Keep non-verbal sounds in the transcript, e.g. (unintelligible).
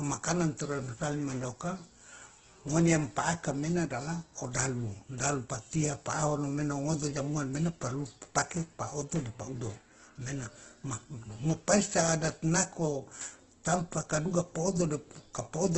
Makanan tradisional mane oka ngone yang pa aka mena adalah o dalu dalu pa tia pa aho mena ngodo jamuan mena perlu pa pake odo de pa udo mena (unintelligible) mo pesta adat nako tampa ka duga de po odo de ka po odo